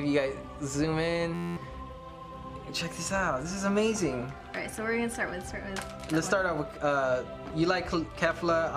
you guys zoom in. Check this out. This is amazing. All right, so we're gonna start with start with. Let's one. start off with uh, you like Kefla.